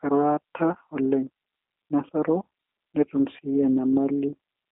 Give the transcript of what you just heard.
airurata oleng, nesasu netum sii enyamali